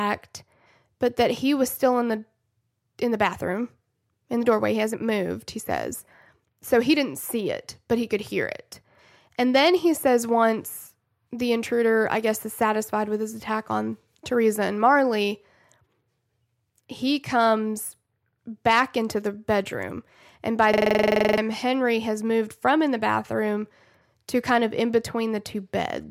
attacked but that he was still in the in the bathroom in the doorway. He hasn't moved, he says. So he didn't see it, but he could hear it. And then he says once the intruder, I guess, is satisfied with his attack on Teresa and Marley, he comes back into the bedroom. And by time, Henry has moved from in the bathroom to kind of in between the two beds